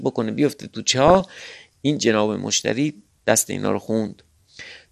بکنه بیفته تو چاه این جناب مشتری دست اینا رو خوند